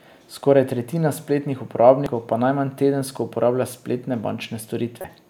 Skoraj tretjina spletnih uporabnikov pa najmanj tedensko uporablja spletne bančne storitve.